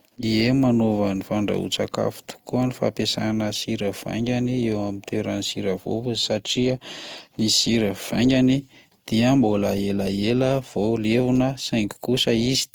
Ie manova ny fandrahoan-tsakafo tokoa ny fampiasana sira vaingany eo amin'ny toeran'ny sira vovony satria ny sira vaingany dia mbola elaela vao levona saingy kosa izy